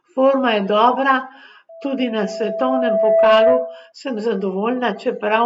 Forma je dobra, tudi na svetovnem pokalu sem zadovoljna, čeprav